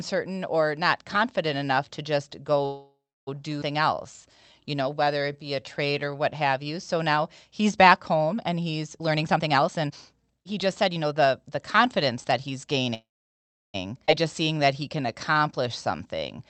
uncertain or not confident enough to just go do something else, you know, whether it be a trade or what have you. So now he's back home and he's learning something else. And he just said, you know, the, the confidence that he's gaining by just seeing that he can accomplish something.